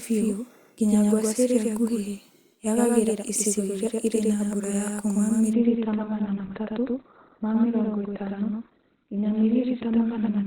biũ nginya gwaci iria nguhĩ yagagĩra icigo iria irĩ na mbura ya kuuma miririta Magana matatũ ma mĩrongo ĩtano nginya miririta magata